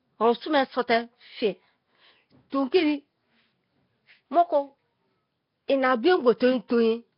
arusun me so te fiye tomikiri moku ina biogbo tonye tonye